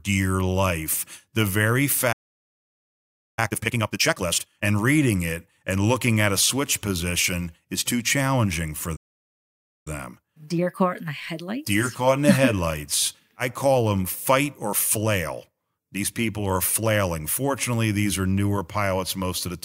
dear life. The very fact of picking up the checklist and reading it and looking at a switch position is too challenging for them. Deer caught in the headlights? Deer caught in the headlights. I call them fight or flail. These people are flailing. Fortunately, these are newer pilots most of the